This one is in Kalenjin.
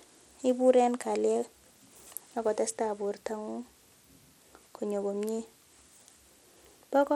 ibur en kalyet akotestaa bortong'ung konyo komie bo